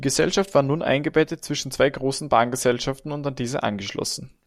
Gesellschaft war nun eingebettet zwischen zwei grossen Bahngesellschaften und an diese angeschlossen.